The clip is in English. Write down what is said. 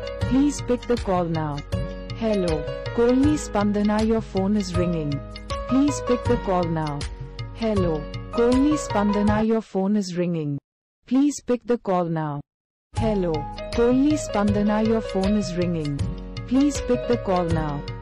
Please pick the call now. Hello. Kolli Spandana your phone is ringing. Please pick the call now. Hello. Kolli Spandana your phone is ringing. Please pick the call now. Hello. Kolli Spandana your phone is ringing. Please pick the call now.